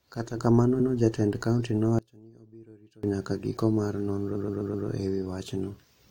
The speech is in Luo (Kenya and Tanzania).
Kata kamano, jatend kaonti nowacho ni obiro rito nyaka giko mar nonro ewi wachno